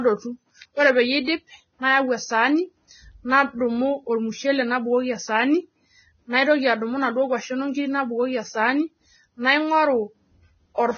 nadotu. Wore peyie iidip, nayau esaani, nadumu ormushele nabukoki esaani, naitoki adumu inaduo kwashen onkirik nabukoki esaani, naingoru